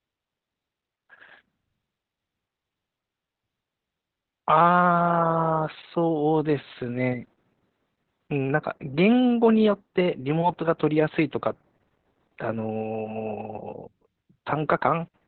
ああ、そうですね。うん、なんか言語によってリモートが取りやすいとか、あのー単価感、